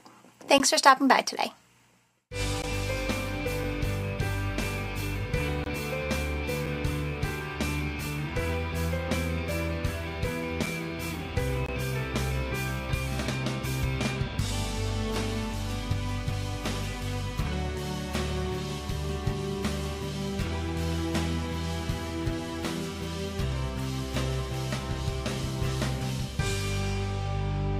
Thanks for stopping by today.